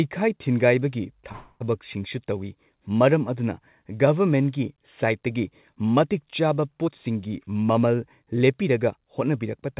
ꯌꯩꯈꯥꯏ ꯊꯤꯟꯒꯥꯏꯕꯒꯤ ꯊꯕꯛꯁꯤꯡꯁꯨ ꯇꯧꯋꯤ ꯃꯔꯝ ꯑꯗꯨꯅ ꯒꯚꯔꯃꯦꯟꯠꯒꯤ ꯁꯥꯏꯠꯇꯒꯤ ꯃꯇꯤꯛ ꯆꯥꯕ ꯄꯣꯠꯁꯤꯡꯒꯤ ꯃꯃꯜ ꯂꯦꯞꯄꯤꯔꯒ ꯍꯣꯠꯅꯕꯤꯔꯛꯄ